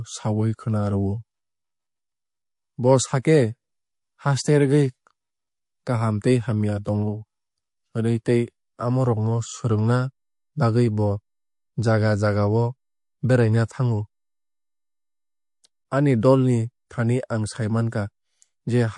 sawui khwnarwo. Bo sakha haste rwgwui kaham tei hamya tongo hinui tei amo rok no swrwngna bagwui bo jaga jagao beraina thango. Ani dol ni thani ang saimankha je